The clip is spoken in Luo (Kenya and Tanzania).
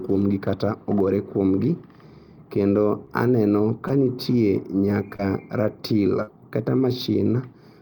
kuomgi kata ogore kuomgi. Kendo aneno kanitie nyaka ratil kata mashin